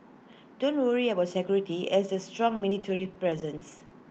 don't worry about security as there's strong military presence